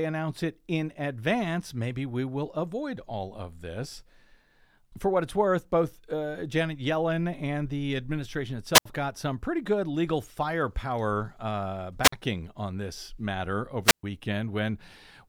announce it in advance, maybe we will avoid all of this for what it's worth, both uh, Janet Yellen and the administration itself got some pretty good legal firepower uh, backing on this matter over weekend when